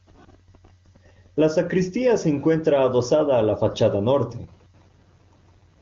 La sacristía se encuentra adosada a la fachada norte.